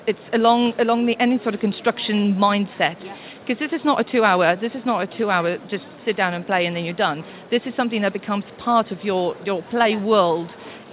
it's along along the any sort of construction mindset, because this is not a two-hour. This is not a two-hour. Just sit down and play, and then you're done. This is something that becomes part of your your play world,